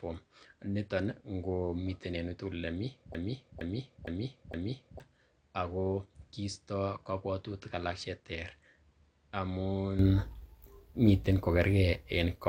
choton ngomi en uiy tugul ole me ko ago kiisto kobwotutik alak che ter amun miten kokerge en